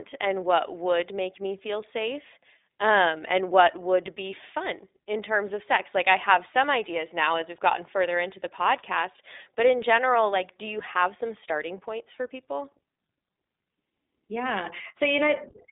and what would make me feel safe um, and what would be fun in terms of sex. Like, I have some ideas now as we've gotten further into the podcast, but in general, like, do you have some starting points for people? Yeah. So, you know,